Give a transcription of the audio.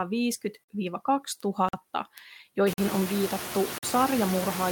joihin on viitattu sarjamurhaajien